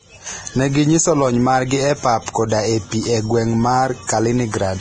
Ne ginyiso lony margi e pap koda e pi e gweng' mar Kaliningrad.